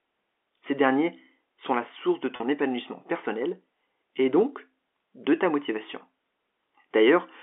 Ces derniers sont la source de ton épanouissement personnel et donc de ta motivation. D'ailleurs,